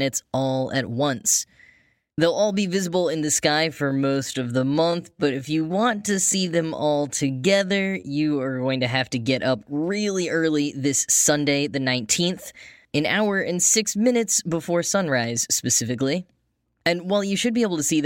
all at once. They'll all be visible in the sky for most of the month, but if you want to see them all together, you are going to have to get up really early this Sunday, the 19th, an hour and six minutes before sunrise, specifically. And while you should be able to see